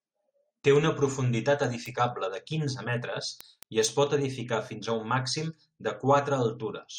Té una profunditat edificable de quinze metres i es pot edificar fins a un màxim de quatre altures.